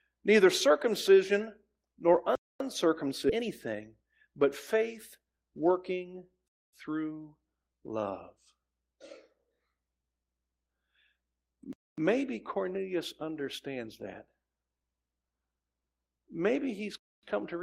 neither circumcision nor uncircumcision anything but faith working through love. Maybe Cornelius understands that. Maybe he's come to